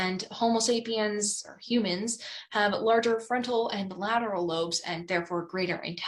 And Homo sapiens or humans have larger frontal and lateral lobes and therefore greater